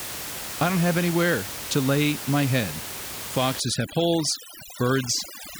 I don't have anywhere to lay my head. Foxes have holes, birds